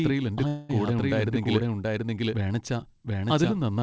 ആ യാത്രയിൽ എന്റെ കൂടെ ഉണ്ടായിരുന്നെങ്കിൽ! വേണച്ചാ അതിലും